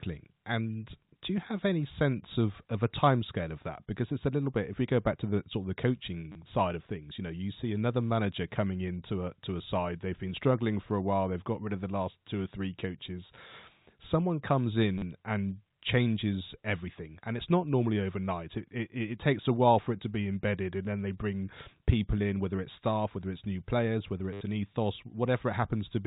trickling. And do you have any sense of of a timescale of that? Because it's a little bit. If we go back to the sort of the coaching side of things, you know, you see another manager coming into a to a side. They've been struggling for a while. They've got rid of the last two or three coaches. Someone comes in and changes everything and it's not normally overnight it, it, it, takes a while for it to be embedded and then they bring people in whether it's staff whether it's new players whether it's an ethos whatever it happens to